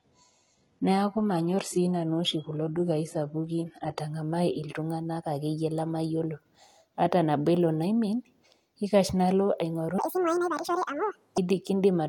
neaku manyor naa oshi nanu kulo dukai sapukin atang'amaai ake iyie iltung'ana lemeyioulo ata nabo elo naomin, eikash nalo aing'oru esimu aai naiparishore amuu kiindim